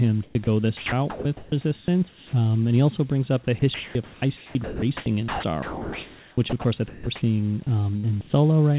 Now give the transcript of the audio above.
him to go this route with Resistance. Um, and he also brings up a history of high speed racing in Star Wars, which, of course, I we're seeing um, in Solo right